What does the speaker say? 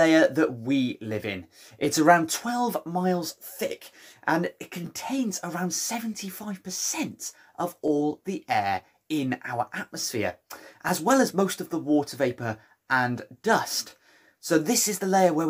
layer that we live in. It's around 12 miles thick and it contains around 75% of all the air in our atmosphere, as well as most of the water vapour and dust. So this is the layer where